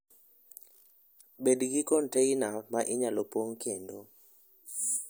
Bed gi container ma inyalo pong' kendo.